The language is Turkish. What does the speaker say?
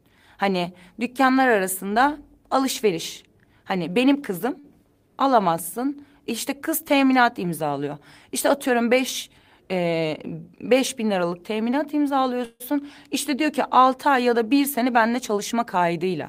Hani dükkanlar arasında alışveriş. Hani benim kızım alamazsın. İşte kız teminat imzalıyor. İşte atıyorum beş e, beş bin liralık teminat imzalıyorsun. İşte diyor ki altı ay ya da bir sene benimle çalışma kaydıyla.